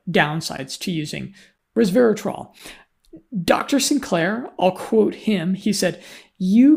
downsides to using resveratrol. Dr. Sinclair, I'll quote him, he said, you